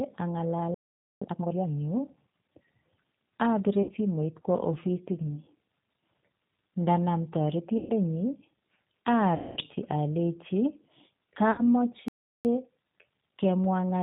ang'alal ak mokorionyun, abire simoit kwo ofisit nyin, ngonam toretindenyi aarorchi alenji komoche amwa